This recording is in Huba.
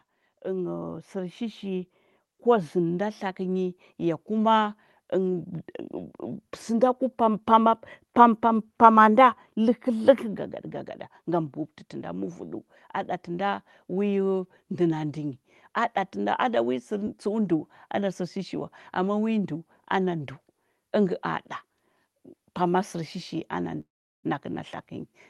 ɚnghɚu sɚr shishi kwa zɚndɚ nda tlakɚnyi ya kuma sɚnda ku pam pam pama nda lɚhɚ lɚhɚ gagaɗa gagaɗa ngam bu’utɚ tɚnda muvu dɚu a ɗatɚ nda wi ndɚna ndɚ nyi aɗa tɚnda ada wi tsɚu ndɚu a sɚr shishi wa, ama wi ndɚu ana ndɚu ɚngɚ a ɗa pama sɚr shi shi ana nakɚ na tlakɚnyi